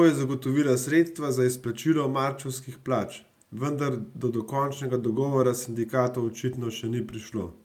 je zagotovila sredstva za izplačilo marčevskih plač, vendar do dokončnega dogovora s sindikatom očitno še ni prišlo.